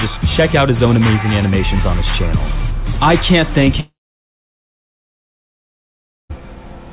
just check out his own amazing animations on his channel. I can't thank him